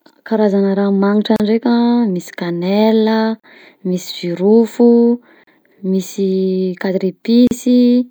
Karazana raha magnnitra ndraika: misy kanelina, misy zirofo, misy quatre episy,